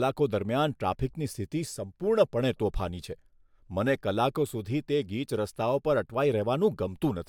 કલાકો દરમિયાન ટ્રાફિકની સ્થિતિ સંપૂર્ણપણે તોફાની છે. મને કલાકો સુધી તે ગીચ રસ્તાઓ પર અટવાઈ રહેવાનું ગમતું